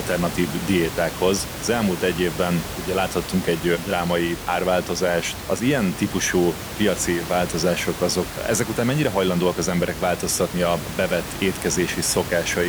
alternatív diétákhoz. Az elmúlt egy évben ugye láthattunk egy drámai árváltozást. Az ilyen típusú piaci változások azok, ezek után mennyire hajlandóak az emberek változtatni a bevett étkezési szokásaikon?